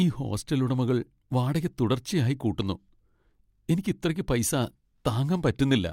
ഈ ഹോസ്റ്റൽ ഉടമകൾ വാടക തുടർച്ചയായി കൂട്ടുന്നു , എനിക്ക് ഇത്രക്ക് പൈസ താങ്ങാൻ പറ്റുന്നില്ല .